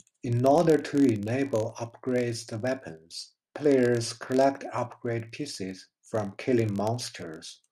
In order to enable upgrades the weapons, players collect upgrade pieces from killing monsters.